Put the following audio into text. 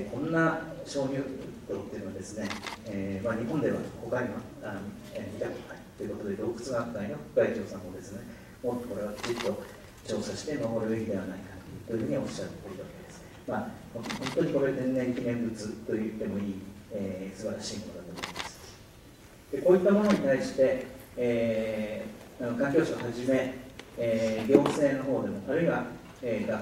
ー、こんな鍾乳洞っていうのはですね、えーまあ、日本では他にもあ、えー、見たことないということで洞窟学会の副会長さんもですねもっとこれはきちっと調査して守るべきではないかというふうにおっしゃっているわけです。まあ本当にこれ天然記念物と言ってもいい、えー、素晴らしいものだと思いますでこういったものに対して、えー、環境省はじめ、えー、行政の方でもあるいは、えー、学